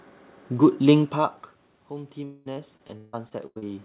Goodlink Park HomeTeam S and Sunset Way